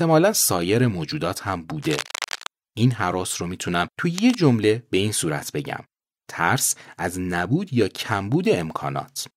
احتمالا سایر موجودات هم بوده این حراس رو میتونم تو یه جمله به این صورت بگم ترس از نبود یا کمبود امکانات